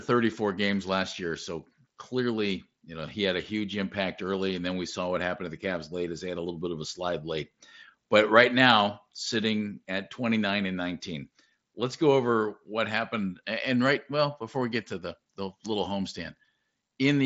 34 games last year. So clearly, you know, he had a huge impact early, and then we saw what happened to the Cavs late as they had a little bit of a slide late. But right now, sitting at 29 and 19, let's go over what happened. And right, well, before we get to the, the little homestand, in the